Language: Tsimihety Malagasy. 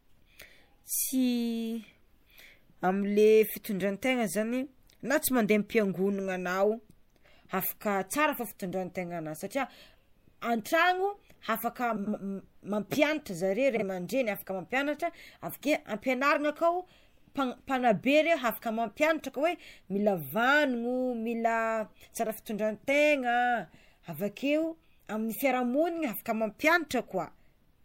Sy- amle fitondrantegna zany na tsy mande am-piangonana anao afaka tsara fô fitondrantenanao satria an-tragno afaka mampianatra zareo ray aman-dreny afaka mampianatra avakeo ampianarina akao mpan- mpanabe reo afaka hoe mila vonono, mila tsara fitondrantegna avekeo amin'ny fiarahamoniny afaka mampianatra koa.